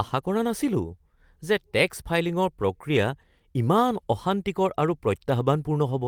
আশা কৰা নাছিলোঁ যে টেক্স ফাইলিঙৰ প্ৰক্ৰিয়া ইমান অশান্তিকৰ আৰু প্ৰত্যাহ্বানপূৰ্ণ হ'ব।